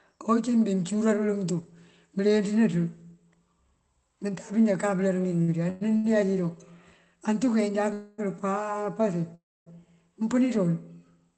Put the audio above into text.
Ocí bí mëmbí bí mëncurël mëtum mëlenţ ní ţël ngëtab njaa kabëlir ngí ti anëneej dun. Antukeenjá kul pawapu pace mëmpëni ţum